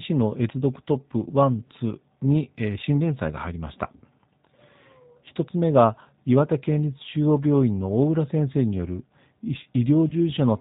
師の閲読トップ1、2に新連載が入りました1つ目が岩手県立中央病院の大浦先生による医療従事者の